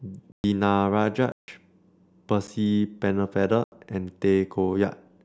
Danaraj Percy Pennefather and Tay Koh Yat